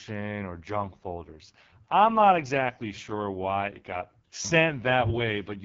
or junk folders. I'm not exactly sure why it got sent that way, but you